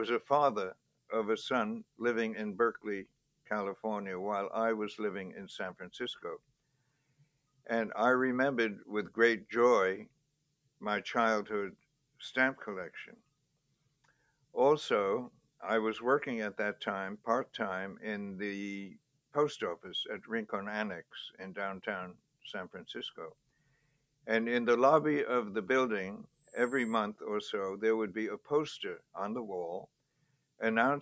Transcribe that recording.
was a father of a son living in Berkeley, California while I was living in San Francisco. And I remembered with great joy my childhood stamp collection. Also, I was working at that time part time in the post office at Rincon Annex in downtown San Francisco. And in the lobby of the building, every month or so, there would be a poster on the wall announcing